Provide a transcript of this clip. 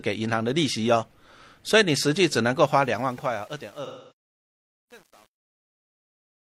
给银行的利息哟，所以你实际只能够花两万块啊，二点二更少了。对啊，两万多